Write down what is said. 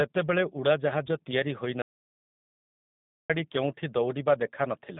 ସେତେବେଳେ ଉଡ଼ାଜାହାଜ ତିଆରି ହୋଇନଥିଲା, ରେଳଗାଡ଼ି କେଉଁଠି ଦୌଡ଼ିବା ଦେଖା ନଥିଲା